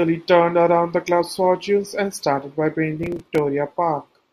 turned around the club's fortunes, and started by painting Victoria Park.